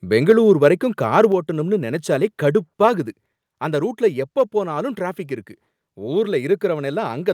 பெங்களூர் வரைக்கும் கார் ஓட்டனும்னு நெனச்சாலே கடுப்பாகுது. அந்த ரூட்ல எப்ப போனாலும் டிராஃபிக் இருக்கு. ஊர்ல இருக்கிறவன் எல்லாம் அங்க